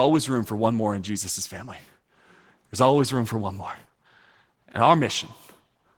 always room for one more in Jesus' family. There's always room for one more. And our mission,